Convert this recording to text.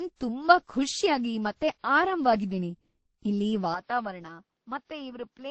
ತುಂಬಾ ಖುಷ್ಯಾಗಿ ಮತ್ತೆ ಆರಾಮ್ವಾಗಿದೀನಿ, ಇಲ್ಲಿ ವಾತಾವರಣ ಮತ್ತೆ ಇವ್ರ್‌ ಪ್ಲೇ